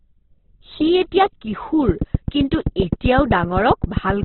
সি এতিয়া কিশোৰ, কিন্তু এতিয়াও ডাঙৰক